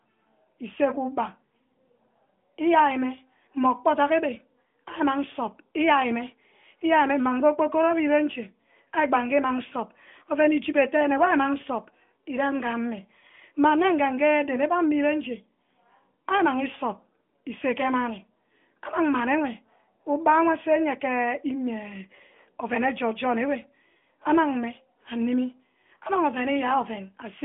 iseh gu ubah, iyai meh meh okpo dagh ebbe amang insup ayai meh, iyai meh mmang n̄gee okporkporo we ire nje, ari gbange imang sup, ouen eshubor dene abbe amang nsup irem gea ameh, mmah gee nne ari imang nsup ouen ijubor bene wor ameng nsup, irem gah ameh mmeh nne gange anip an ere nje, ari mangi nsop iseh geeh mani, amang mami ewe ugba wor abene ke imiahe ouen ejor-jorn kibbeh among meh anibi, amang ouen iyai ouen asameh